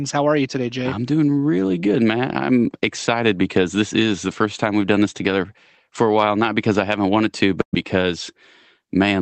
How are you today, Jake? I'm doing really good, man. I'm excited because this is the first time we've done this together for a while, not because I haven't wanted to, but because man,